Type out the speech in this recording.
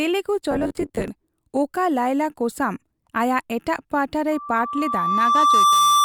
ᱛᱮᱞᱮᱜᱩ ᱪᱚᱞᱚᱛᱪᱤᱛᱟᱹᱨ ᱳᱠᱟ ᱞᱟᱭᱞᱟ ᱠᱳᱥᱟᱢ, ᱟᱭᱟᱜ ᱮᱴᱟᱜ ᱯᱟᱦᱟᱴᱟ ᱨᱮᱭ ᱯᱟᱴ ᱞᱮᱫᱟ ᱱᱟᱜᱟ ᱪᱳᱭᱛᱚᱱᱱᱚ ᱾